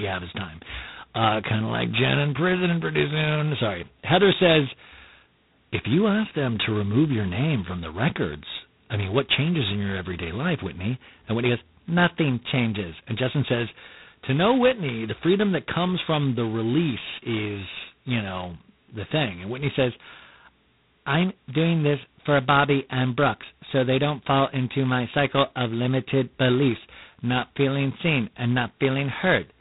you have is time. Uh, kind of like Jen in prison and pretty soon. Sorry. Heather says, if you ask them to remove your name from the records, I mean, what changes in your everyday life, Whitney? And Whitney goes, nothing changes. And Justin says, to know Whitney, the freedom that comes from the release is, you know, the thing. And Whitney says, I'm doing this for Bobby and Brooks so they don't fall into my cycle of limited beliefs, not feeling seen and not feeling heard.